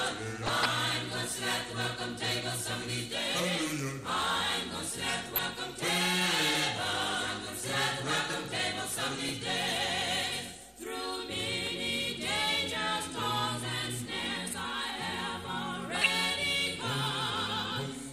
at the welcome table some of these days. I'm gonna sit at the welcome table. I'm gonna sit at the welcome table some of these days.